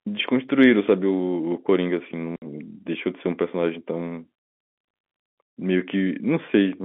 desconstruíram, sabe, o, o Coringa, assim. Não, deixou de ser um personagem tão meio que, não sei,